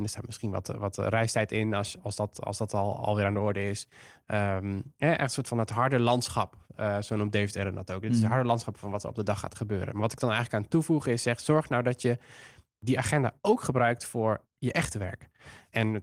er staat misschien wat, wat reistijd in, als, als dat, als dat al, alweer aan de orde is. Ehm, echt een soort van het harde landschap, eh, zo noemt David Erren dat ook. Mm. Dit is het mhm. harde landschap van wat er op de dag gaat gebeuren. Maar wat ik dan eigenlijk aan toevoegen is, zeg, zorg nou dat je die agenda ook gebruikt voor je echte werk. En het